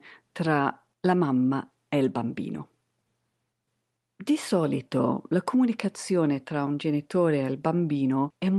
tra la mamma e il bambino. Di solito la comunicazione tra un genitore e il bambino è